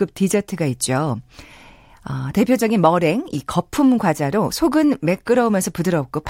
디저트가 있죠. 어, 대표적인 머랭, 이 거품 과자로 속은 매끄러우면서 부드럽고 바,